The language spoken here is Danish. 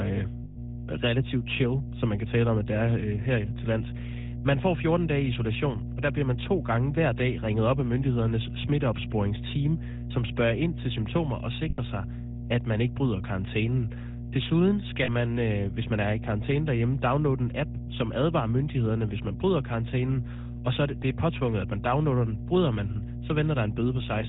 Øh relativt chill, som man kan tale om, at det er øh, her til lands. Man får 14 dage i isolation, og der bliver man to gange hver dag ringet op af myndighedernes smitteopsporingsteam, som spørger ind til symptomer og sikrer sig, at man ikke bryder karantænen. Desuden skal man, øh, hvis man er i karantæne derhjemme, downloade en app, som advarer myndighederne, hvis man bryder karantænen, og så er det, det er påtvunget, at man downloader den, bryder man den, så venter der en bøde på